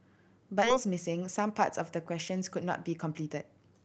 but tables missing some parts of the questions could not be completed